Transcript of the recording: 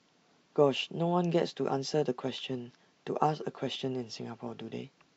gosh no one gets to answer the question to ask A question in Singapore do they